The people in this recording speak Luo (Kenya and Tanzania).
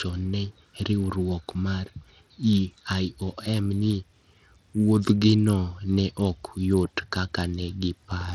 ne riwruok mar IOM ni wuodhgino ne ok yot kaka ne giparo: